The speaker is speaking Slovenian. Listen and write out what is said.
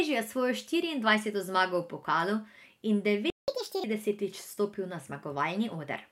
je svojo štiriindvajseto zmago v pokalu in devetinštiridesetič stopil na zmagovalni oder.